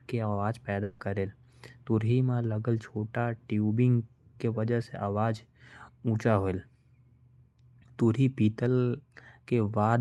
ध्वनि